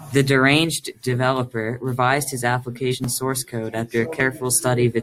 The deranged developer revised his application source code after a careful study of its